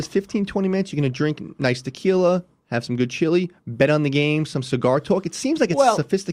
15, 20 minutes, you're going to drink nice tequila, have some good chili, bet on the game, some cigar talk. It seems like it's well, a sophisticated